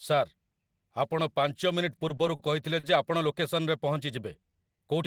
Sir, ଆପଣ ୫ minute ପୂର୍ବରୁ କହିଥିଲେ ଯେ ଆପଣ ଲୋକେସନ୍‌ରେ ପହଞ୍ଚିଯିବେ । କୋଉଠି